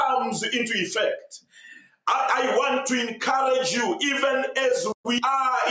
comes into effect. I, I want to encourage you, even as we are